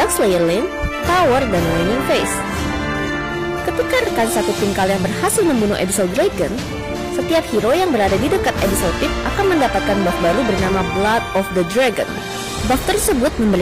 Dark Slayer Lane, Tower, dan Landing Phase. Ketika rekan satu tim kalian berhasil membunuh Abyssal Dragon, setiap hero yang berada di dekat Abyssal Pit akan mendapatkan buff baru bernama Blood of the Dragon, Buff tersebut memberikan